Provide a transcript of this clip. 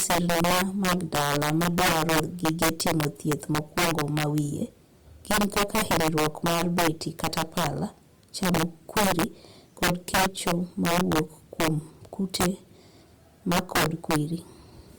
masirni ma mag dala, ma dwaro gige timo thieth mokuongo ma awiye , gin kaka hinyruok mar beti kata pala, chamo kwiri, kod kecho mawuok kuom kute ma kod kwiri.